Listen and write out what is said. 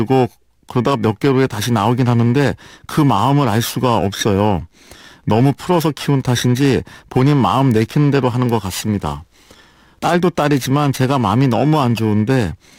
그러다가 몇 개월 후에 다시 나오긴 하는데 그 마음을 알 수가 없어요. 너무 풀어서 키운 탓인지 본인 마음 내키는 대로 하는 것 같습니다. 딸도 딸이지만 제가 마음이 너무 안 좋은데